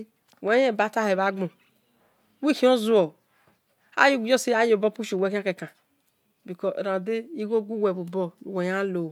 ewe uwi khion zuo ramude igho ghuwe bho bor nuwe yanlo